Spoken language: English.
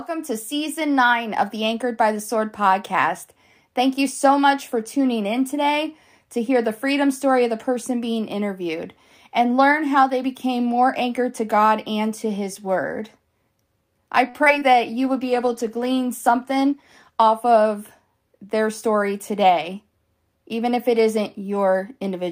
Welcome to season nine of the Anchored by the Sword podcast. Thank you so much for tuning in today to hear the freedom story of the person being interviewed and learn how they became more anchored to God and to His Word. I pray that you would be able to glean something off of their story today, even if it isn't your individual